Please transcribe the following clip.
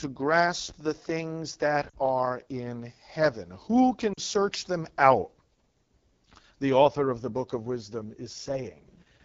to grasp the things that are in heaven? Who can search them out? the author of the book of wisdom is saying.